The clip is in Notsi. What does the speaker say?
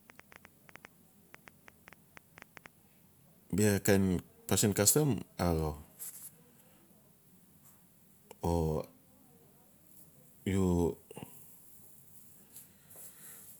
Bia kain pasin custom axau. o u